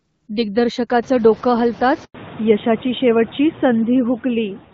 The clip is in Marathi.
दिग्दर्शकाचं डोकं हलताच यशाची शेवटची संधी हुकली.